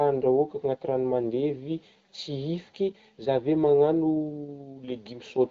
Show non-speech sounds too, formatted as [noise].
andrahoko agnaty ragno mandevy tsihifiky zah avy eo managno [hesitation] legiomo